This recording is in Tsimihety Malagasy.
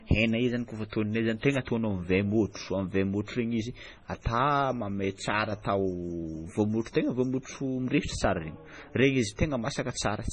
hena io zany kaofa atononay zany tegna ataonao am'vay môtro am'vay môtro regny izy ata mamay tsara atao voamotro tegna voamotro mirehitry tsara regny, regny izy tegna masaka tsara